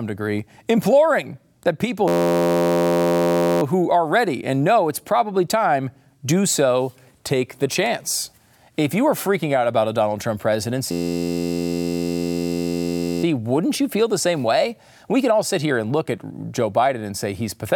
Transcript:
degree, imploring that people who are ready and know it's probably time do so, take the chance. If you were freaking out about a Donald Trump presidency, wouldn't you feel the same way? We can all sit here and look at Joe Biden and say he's